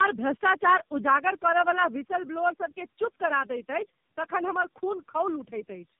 भ्रष्टाचार उजागर करयवला व्हिसलब्लोअर सभकेँ चुप करा दैत अछि तखन हमर खून खौलि उठैत अछि।